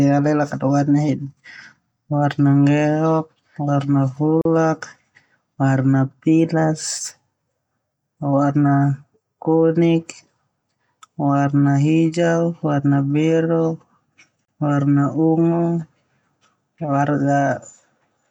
au alelak kada hida, warna nggeok, warna fulak, warna pilas, warna kuning, warna hijau, warna biru, warna pink, warna ungu, warna